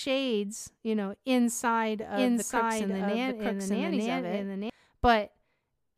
shades, you know, inside of the crooks and the nan- and the nannies of it, but